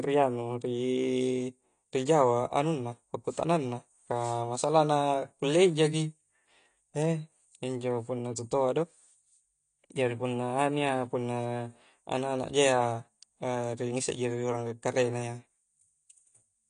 ri anu ri jawab anunna pakkutaknang na ka masalahna kuliah inja ki, eih injo punna tu toa do, jari punna anu iya punna anak anak ja ia ri ngissekji riurang karekkarena ia.